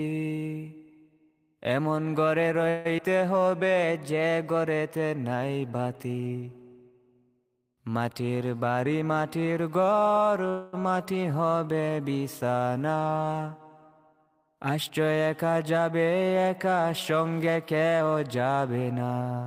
এমন গড়ে রইতে হবে যে গড়েতে নাই বাতি মাটির বাড়ি মাটির গড় মাটি হবে বিছানা আশ্চর্য একা যাবে একা সঙ্গে কেউ যাবে না